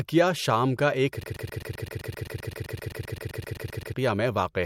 شام کا ایک لاذقیہ میں واقع